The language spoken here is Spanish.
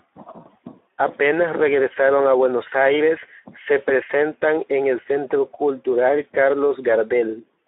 Apenas regresaron a Buenos Aires se presentan en el Centro Cultural Carlos Gardel.